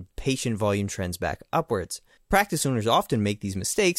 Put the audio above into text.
patient volume trends back upwards. Practice owners often make these mistakes